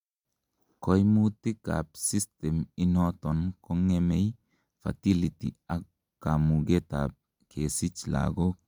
koimutik ab system initon kongemei fertility ak kamuget ab kesich lagok